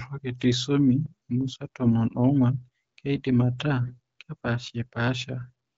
intorok etrisomy emusa tomon oong'uan keidim ataa kepaashipaasha